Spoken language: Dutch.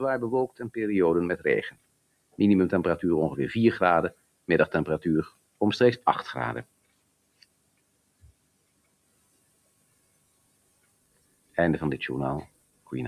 zwaar bewolkt en perioden met regen. Minimumtemperatuur ongeveer 4 graden, middagtemperatuur omstreeks 8 graden. Einde van dit journaal.